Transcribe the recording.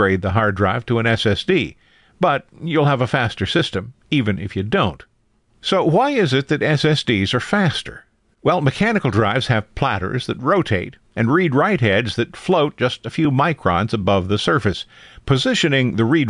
the hard drive to an SSD. But you'll have a faster system, even if you don't. So, why is it that SSDs are faster? Well, mechanical drives have platters that rotate and read write heads that float just a few microns above the surface, positioning the read